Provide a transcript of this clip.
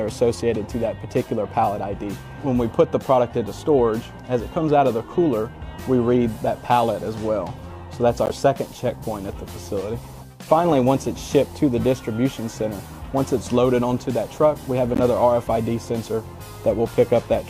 they're associated to that particular pallet ID. When we put the product into storage, as it comes out of the cooler, we read that pallet as well that's our second checkpoint at the facility. Finally, once it's shipped to the distribution center, once it's loaded onto that truck, we have another RFID sensor that will pick up that